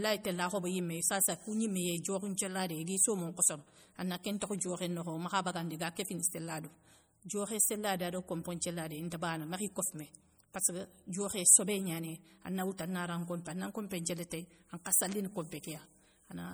alaye téla khobo yimé, sassa kou gnimé yéyi diokhi nthiéladé i gui somo nkhossono a na ké ntokho diokhé nokho makha bagandini ga kéfini séladou, diokhé séladé ado konpé séladé inta bana makhi kofoumé. Pask diokhé sobé gnanéyi a na woutou a na ran nkonpé a nan konpé nthiéla téyi ankha salini konpé ké ya. A na